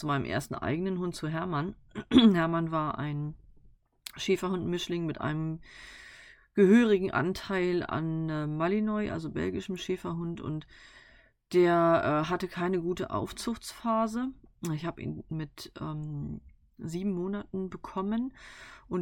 zu meinem ersten eigenen Hund, zu Hermann. Hermann war ein Schäferhund-Mischling mit einem gehörigen Anteil an äh, Malinois, also belgischem Schäferhund. Und der äh, hatte keine gute Aufzuchtsphase. Ich habe ihn mit ähm, sieben Monaten bekommen und